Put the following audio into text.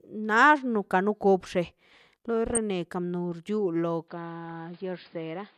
nar nuka nu gokx̱e to rene kanor chuloka aiersera